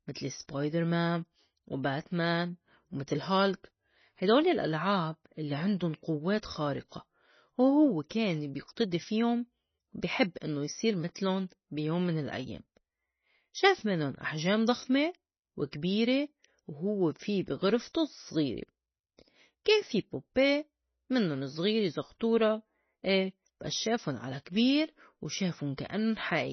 متل spider مان وبات مان ومتل هالْك، هيدول الألعاب الّي عندُن قوّات خارِقة وهوّ كان بيقتدي فيُن بي حب إنّو يصير مِتلُن بي يوم من الأيّام شاف مِنُّن أحجام ضخْمة وكبيرة وهوّ في بي غِرفتو الصغيرة كان في puppet منُّن زغيره زغتورى بس شافُن على كبير وشافُن كأنُن حقيقيّن.